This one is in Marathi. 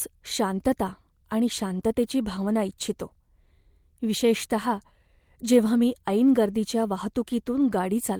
शांतता आणि शांततेची भावना इच्छितो, विशेषतः जेव्हा मी ऐन गर्दीच्या वाहतुकीतून गाडी